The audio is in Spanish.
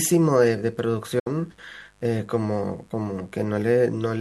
altísimo de, de producción, eh, como, como que no le, no le